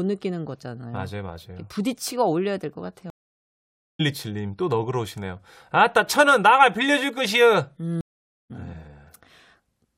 느끼는 거잖아요. 맞아요, 맞아요. 부딪히고 올려야될 것 같아요. 0127님 또 너그러우시네요. 아따 천 원 나가 빌려줄 것이요. 음. 에이. 네.